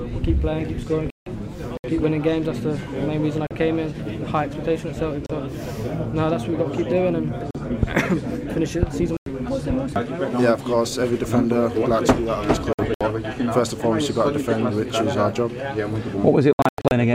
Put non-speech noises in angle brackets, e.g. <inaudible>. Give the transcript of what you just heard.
Keep keep playing, keep scoring, keep winning games. That's the main reason I came in. High expectation at Celtic, so no, that's what we've got to keep doing and <coughs> finish the season well. Yeah, of course. Every defender would like to do that on this club. First and foremost, you've got to defend, which is our job. What was it like playing